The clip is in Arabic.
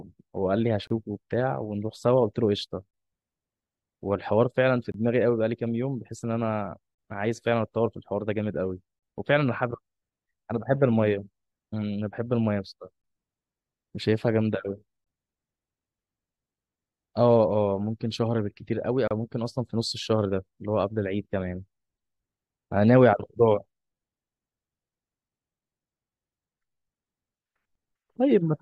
هو قال لي هشوفه وبتاع ونروح سوا قلت له قشطه والحوار فعلا في دماغي قوي بقالي كام يوم بحيث ان انا عايز فعلا اتطور في الحوار ده جامد قوي وفعلا انا حابب انا بحب الميه مم، انا بحب الميه بصراحه شايفها جامده قوي اه اه ممكن شهر بالكتير قوي او ممكن اصلا في نص الشهر ده اللي هو قبل العيد كمان انا ناوي على الموضوع طيب ما